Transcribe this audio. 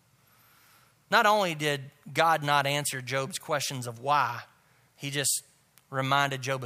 Not only did God not answer Job's questions of why, he just reminded Job